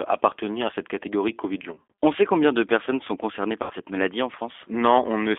appartenir à cette catégorie Covid long. On sait combien de personnes sont concernées par cette maladie en France Non, on ne